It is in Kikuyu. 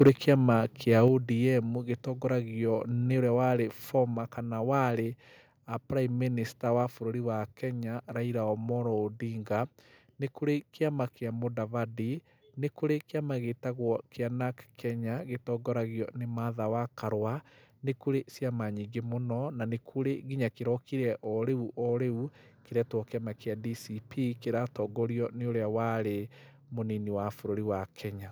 kũrĩ kĩama gĩtongoragio nĩ ũrĩa warĩ former kana warĩ prime minister wa Kenya Raila Amollo Odinga, nĩ kũrĩ kĩama kĩa Mudavadi, nĩ kũrĩ kĩama gĩtagwo kĩaNarc Kenya gĩtongoragio nĩ Martha wa Karua, nĩ kũrĩ ciama nyingĩ mũno, na nĩkũrĩ nginya kĩrokire o rĩu o rĩu, kĩretwo kĩama kĩa DCP kĩratongorio nĩ ũrĩa warĩ mũnini wa bũrũri wa Kenya.